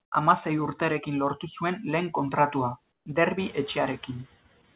Hamasei urterekin lortu zuen lehen kontratua, Derbi etxearekin.